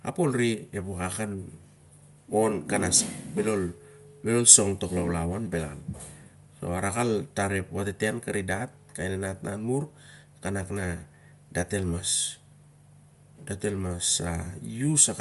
ep wakak kon kanasa, bel ol pastat tok laulau on, belal. So arak al tar ep wateten karin dat kai nant na an muri, yus